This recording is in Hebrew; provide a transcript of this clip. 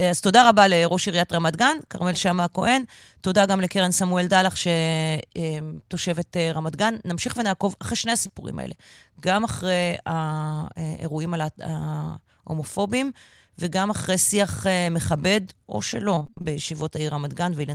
אה, אז תודה רבה לראש עיריית רמת גן, כרמל שאמה הכהן. תודה גם לקרן סמואל דלח, שתושבת רמת גן. נמשיך ונעקוב אחרי שני הסיפורים האלה. גם אחרי האירועים ההומופובים וגם אחרי שיח אה, מכבד, או שלא, בישיבות העיר רמת גן